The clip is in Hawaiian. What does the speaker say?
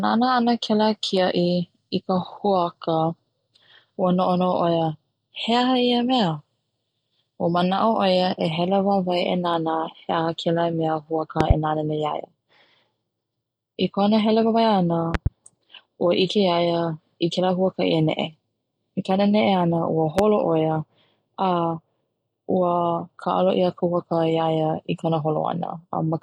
nānā ʻana kela kiaʻi i ka hoaka ua noʻonoʻo ʻoia he aha ʻia mea, ua manaʻo ʻoia e hele wāwae e nānā he aha kela hoaka e nana nei ia ia, i kona hele wāwae ana ua ʻike ia ia i kela hoaka e neʻe i kana neʻe ana ua holo ʻoia a ua kaalo ia ka hoaka ia ia i kana holo ana a makaʻu